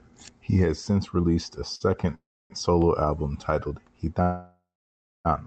He has since released a second solo album titled "Gitano".